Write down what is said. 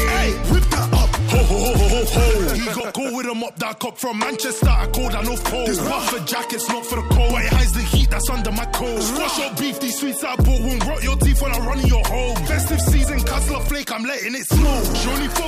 Hey, whip that up. Ho, ho, ho, ho, ho. he got cool with him up that cop from Manchester. I called an off fold. This puffer jacket's not for the cold. But It hides the heat that's under my coat. Squash up beef, these sweets I bought won't rot your teeth when I run in your home fake, I'm letting it snow. She only fucks